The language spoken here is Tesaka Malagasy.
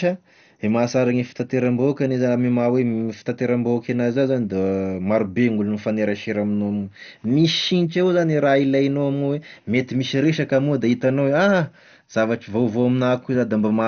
e mahasara gne fitanteram-bahoaka anie zany amin'ny maha hoe fitanteram-bahoaky anazy za zany da marobe gn'olo mifanerasera amignao, misy signitry avao zany raha ilainao amin'io ao, mety misy resaka moa da hitanao hoa ah! zavatry vaovao aminah koa zany da mba